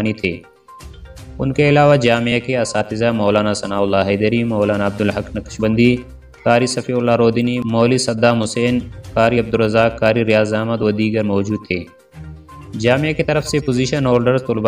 थे उनके अलावा जामिया के इस मौलाना सनाउल्ला हैदरी मौलाना अब्दुल्हक नक्शबंदी कारी सफ़ील्ला रोदिनी मौली सद्दाम हुसैन कारी अब्दुलरजाक कारी रियाज अहमद व दीगर मौजूद थे जामिया की तरफ से पोजीशन होल्डर तलबा